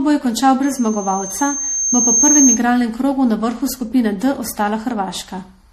končal brez zmagovalca, bo po prvem igralnem krogu na vrhu skupine D ostala Hrvaška.